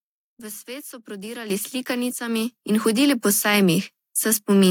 v svet so prodirali s slikanicami in hodili po sejmih, se spominja.